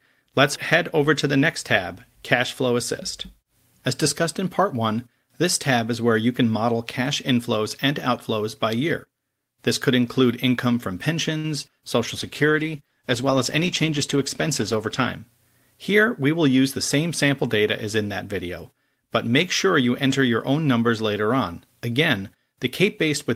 let's head over to the next tab, Cash Flow Assist. As discussed in Part 1, this tab is where you can model cash inflows and outflows by year. This could include income from pensions, Social Security, as well as any changes to expenses over time. Here, we will use the same sample data as in that video, but make sure you enter your own numbers later on. Again, the Cape based